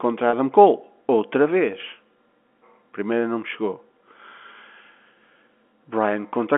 contra Adam Cole. Outra vez. Primeira não me chegou. Brian contra